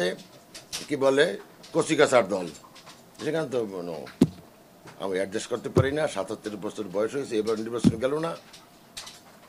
কি বলে কচিকাচার দল সেখানে তো আমি অ্যাডজাস্ট করতে পারি না সাতাত্তর বছর বয়স হয়েছে এবার নির্বাচন গেল না